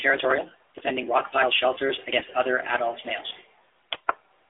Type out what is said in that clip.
territorial, defending rock pile shelters against other adult males.